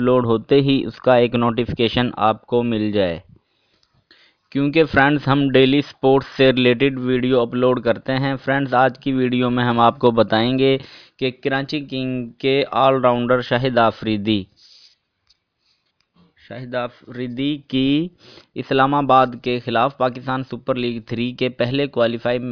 upload ہوتے ہی اس کا ایک نوٹیفیکیشن آپ کو مل جائے کیونکہ فرینڈز ہم ڈیلی سپورٹس سے ریلیٹڈ ویڈیو اپلوڈ کرتے ہیں فرینڈز آج کی ویڈیو میں ہم آپ کو بتائیں گے کہ کراچی کنگ کے آل راؤنڈر شاہد آفریدی شاہد آفریدی کی اسلام آباد کے خلاف پاکستان سپر لیگ تھری کے پہلے کوالیفائی